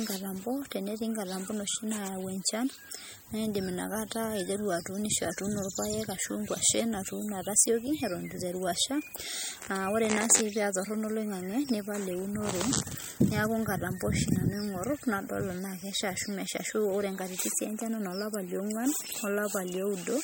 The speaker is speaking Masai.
inkatambo, tenetii nkatampo noshi nau enchan, na idim inakata aiteru atuunisho, atuuno irpaek ashu nkwashen atuuno atasioki eton itu iteru asha, ah ore na si patorrono oloing'ang'e nipal eunore, neeku nkatambo oshi nanu aing'or nadol enaa kesha ashu mesha. Ashu ore inkatitin si enchan enaa olapa liong'uan, olapa lioudo,